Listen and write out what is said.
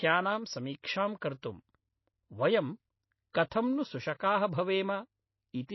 सङ्ख्यानां समीक्षां कर्तुं, वयं कथं नु सुशकाः भवेम इति